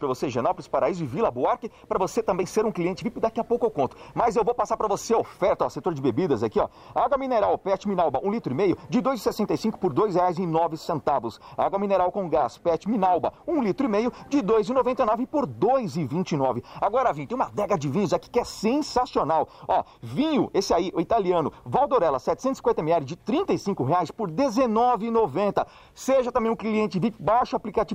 para você, Genópolis, Paraíso e Vila Buarque, para você também ser um cliente VIP. Daqui a pouco eu conto. Mas eu vou passar para você a oferta, ó, setor de bebidas aqui, ó. Água mineral PET Minalba, 1,5 um litro, e meio, de 2,65 por R$ 2,09. Água mineral com gás PET Minalba, 1,5 um litro, e meio, de R$ 2,99 por R$ 2,29. Agora, Vim, tem uma adega de vinhos aqui que é sensacional. Ó, vinho, esse aí, o italiano, Valdorella, 750ml, de R$ reais por R$ 19,90. Seja também um cliente VIP baixa o aplicativo